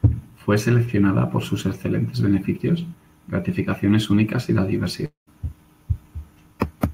Fue seleccionada por sus excelentes beneficios, gratificaciones únicas y la diversidad.